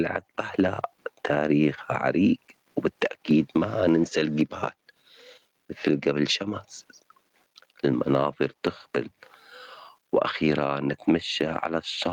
أهلا تاريخ عريق، وبالتأكيد ما ننسى الجبهات مثل جبل شمس المناظر تخبل ،وأخيرا نتمشى على